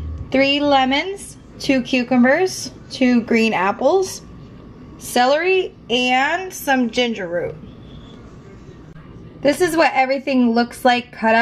three lemons, two cucumbers, two green apples, celery, and some ginger root. This is what everything looks like cut